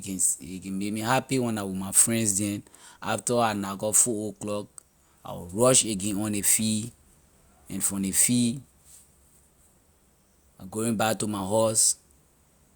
can a can make me happy when I with my friends them after I knack up four o'clock, I will rush again on ley field and from ley field I going back to my house